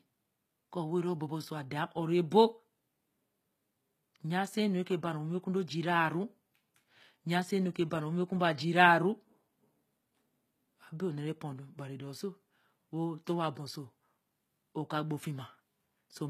ko wo ban bon o so a den a or ru bo yen si enu re ke ban ru owi o ku dōo jira ru, yen si enu ke ban ru owi oku mba jira ru, wa be ne re po obari dor oso to wa ban so ō ka gbo nfima so